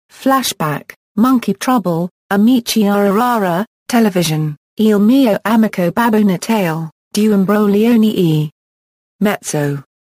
Flashback, Monkey Trouble, Amici Ararara, Television, Il mio amico babona Natale, Du Imbroglione e. Mezzo.